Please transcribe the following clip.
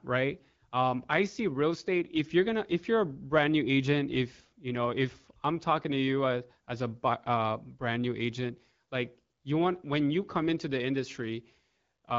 right? Um, I see real estate. If you're gonna, if you're a brand new agent, if you know, if I'm talking to you as, as a uh, brand new agent, like you want when you come into the industry,